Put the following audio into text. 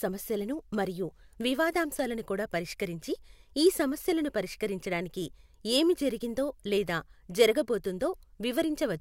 సమస్యలను మరియు వివాదాంశాలను కూడా పరిష్కరించి, ఈ సమస్యలను పరిష్కరించడానికి ఏమి జరిగిందో లేదా జరుగబోతోందో వివరించవచ్చు.